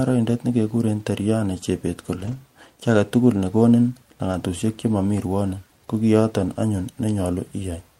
chemung'oroindet nekekuren Terryane chebet kole,"kiy agetugul nekonin langatusiek chemomi ruonik, ko kiyoton anyun nenyolu iyai."